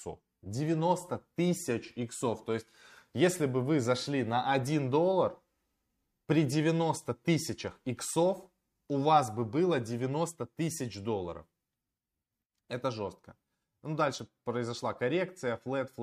иксов. 90 тысяч иксов. То есть, если бы вы зашли на 1 доллар, при 90 тысячах иксов у вас бы было 90 тысяч долларов. Это жестко. Ну, дальше произошла коррекция, флет,